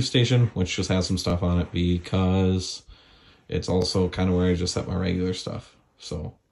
station, which just has some stuff on it because it's also kind of where I just set my regular stuff. So